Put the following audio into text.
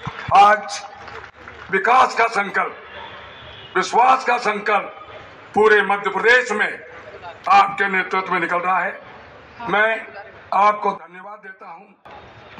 आज विकास का संकल्प विश्वास का संकल्प पूरे मध्य प्रदेश में आपके नेतृत्व में निकल रहा है मैं आपको धन्यवाद देता हूँ